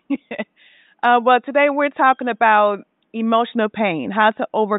uh, well, today we're talking about emotional pain, how to